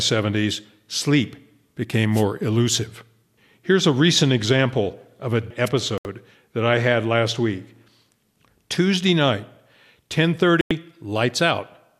70s, sleep became more elusive. Here's a recent example of an episode that I had last week. Tuesday night, 10:30, lights out.